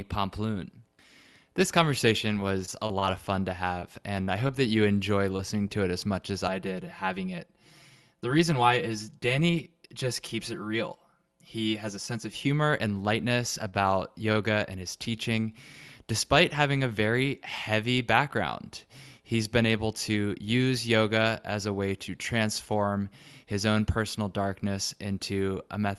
Pomploon. This conversation was a lot of fun to have, and I hope that you enjoy listening to it as much as I did having it. The reason why is Danny just keeps it real. He has a sense of humor and lightness about yoga and his teaching, despite having a very heavy background. He's been able to use yoga as a way to transform his own personal darkness into a method